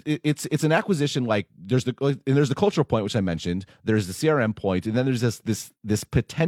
it, it's it's an acquisition like there's the and there's the cultural point which I mentioned there's the CRM point and then there's this this this potential